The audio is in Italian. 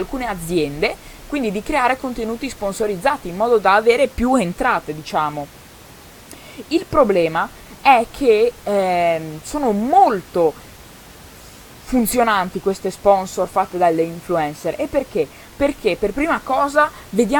alcune aziende, quindi di creare contenuti sponsorizzati in modo da avere più entrate, diciamo. Il problema è che eh, sono molto funzionanti queste sponsor fatte dalle influencer. E perché? Perché per prima cosa vediamo